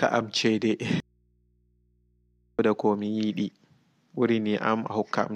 am ceɗe hhh soɗa ko mi yiɗi ɓuri ni am a hokka am